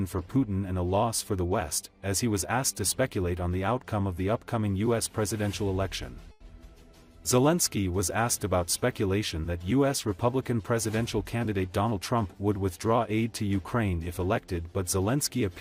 for Putin and a loss for the West, as he was asked to speculate on the outcome of the upcoming U.S. presidential election. Zelensky was asked about speculation that U.S. Republican presidential candidate Donald Trump would withdraw aid to Ukraine if elected but Zelensky